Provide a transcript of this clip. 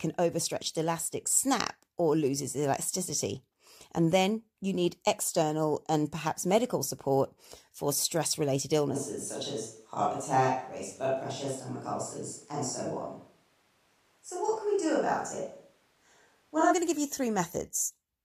an overstretched elastic, snap or loses elasticity. And then you need external and perhaps medical support for stress related illnesses such as heart attack, raised blood pressure, stomach ulcers, and so on. So, what can we do about it? Well, I'm going to give you three methods